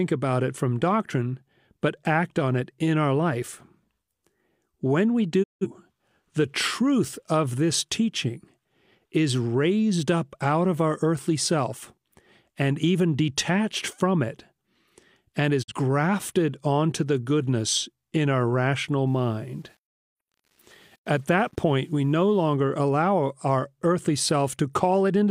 about it from doctrine, but act on it in our life. When we do, the truth of this teaching is raised up out of our earthly self and even detached from it and is grafted onto the goodness in our rational mind. At that point, we no longer allow our earthly self to call it into